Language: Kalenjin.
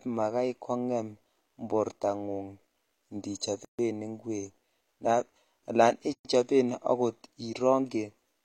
makai konyem bortangung indichoben ingogenik indap alan ichoben ot irukyi